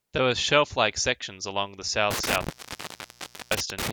There are shelf-like sections along the south-southeast inner